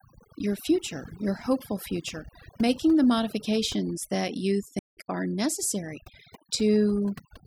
your future, your hopeful future, making the modifications that you think are necessary to